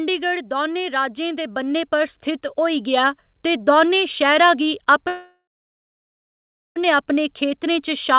चंडीगढ़ दौनें राज्यें दे बन्नै पर स्थित होई गेआ ते दौनें शैह्‌रा गी अपने अपने खेतरें च